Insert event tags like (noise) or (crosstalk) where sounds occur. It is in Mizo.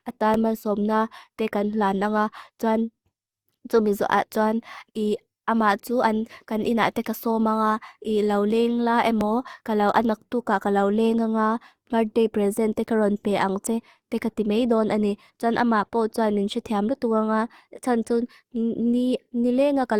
atan ma somna tekan lana anga, chan tumizo (hesitation) atoan, i ama tuan kan inatekasom anga, i lau leeng la emo, kalau anak tuka kalau leeng anga, birthday present tekaron pe ang tse, teka timei doonani, chan ama po chan ninchatiam lutu anga, chan tun ni leeng a kalau